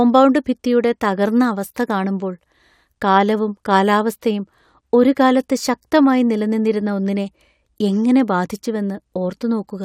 Compound ഭിത്തിയുടെ തകർന്ന അവസ്ഥ കാണുമ്പോൾ, കാലവും കാലാവസ്ഥയും ഒരു കാലത്ത് ശക്തമായി നിലനിന്നിരുന്ന ഒന്നിനെ എങ്ങനെ ബാധിച്ചുവെന്ന് ഓര്‍ത്തുനോക്കുകാ.